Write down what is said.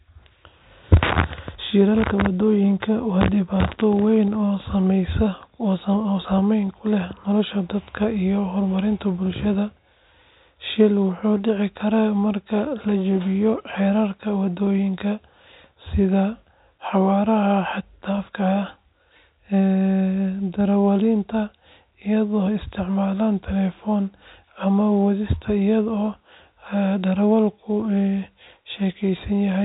Shilalka waddooyinka waa dhibaato weyn oo saameyn ku leh nolosha dadka iyo horumarka bulshada. Shil wuxuu dhici karaa marka la jabiyo xeerarka waddooyinka sida xawaaraha xad dhaafka ah, darawalnimada iyadoo la isticmaalayo telefoonka, ama wadista iyadoo darawalku sakhraansan yahay.